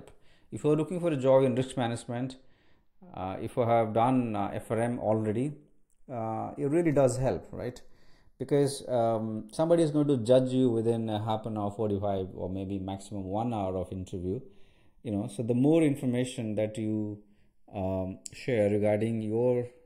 If you're looking for a job in risk management, uh, if you have done uh, FRM already, uh, it really does help, right? Because um, somebody is going to judge you within a half an hour, 45, or maybe maximum one hour of interview. You know, so the more information that you um, share regarding your